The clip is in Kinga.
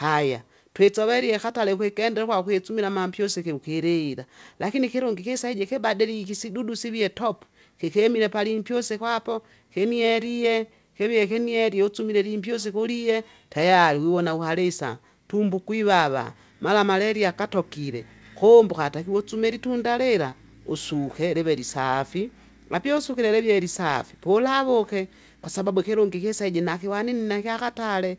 Haya twisovelie katare wikenda ivwa ikwisumila mampyusiki wukilila, lakini ikilungi ikisaiji kibadilike isidudu sivie topu, kikemile palimpyuse kwapo, kimielie, kivie kinielie utsumile limyusi kulie tayari wiwona uharisa, tumbo ukwivava, mara maleria katokile, kumbe ukataikwa usumile ilitunda lila, usuke live lisafi. Apyi usukile livi lisafi, poulavuke, kwasababu ikilungi kisa iji nakiwanini nakyakatale!